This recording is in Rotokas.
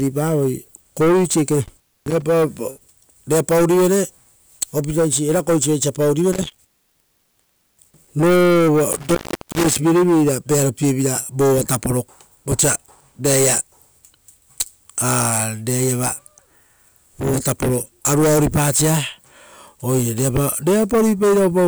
pavoi. Koruisi eke reru paurivere opitaisi erakoisi aisia paurivere. Voa resipierivere ira vearopievira vovataporo vosa, reraia reraiava. Vova taporonarua oripasa, oire rerapa rerapa ruipairao